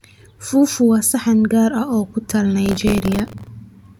Fufu waa saxan gaar ah oo ku taal Nigeria